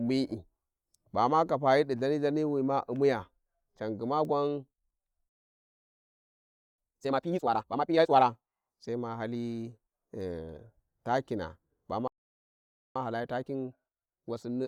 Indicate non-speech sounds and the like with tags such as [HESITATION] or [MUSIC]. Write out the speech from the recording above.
ummiyi bams kapayi di thani thani wi ma u'mmiya can qma qwan sai ma pinyi tsunwara, bama pinyayı tsuwara, sai ma hali takina bams halayi [HESITATION] takin wassinn